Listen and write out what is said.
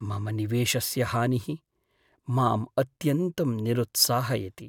मम निवेशस्य हानिः माम् अत्यन्तं निरुत्साहयति।